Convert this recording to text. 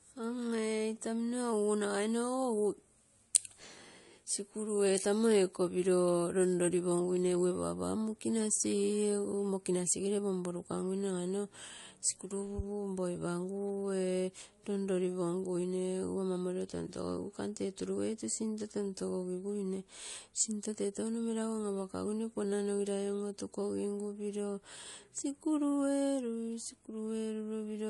Amm ee itamino egu, nagainogo ogu, sikuru etamo ekopiro lomioliponguine, egu ee papa mokinasi egu moki nasigere ponporukangui nagaimo sikuru punpunpainagu ee lonloriponguine ee ama morilo tontogogigui. Sinto tee touno melagu an-apakaguine kuanainogirai on-otu go gi gu piro lo sikuru erui. Sikuru eruro